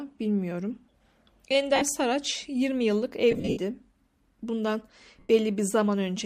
bilmiyorum. Ender Saraç 20 yıllık evliydi. Bundan belli bir zaman önceye